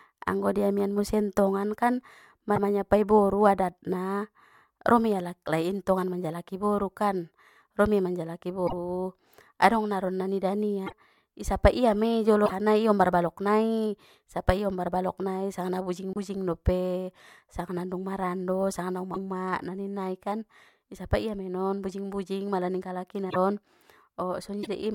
Anggo di amian museng tongan kan, mala manyapai boru adatna ro mei alaklai tongan kan manjalaki boru, ro mei manjalaki boru, adong naron nanida nia, i sapai ia mei jolo aha nai ombar balok nai, i sapai ia ombar balok nai sanga na bujing bujing dope, sanga nadung marando, sanga na umak umak na ninna i kan, i sapai ia mei non bujing bujing mala ning kalaki naron, o sonjia dei i